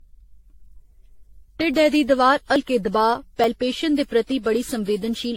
ढिड्डै दी दवार हल्के दबाऽ, पैल्पेशन, दे प्रति बड़ी संवेदनशील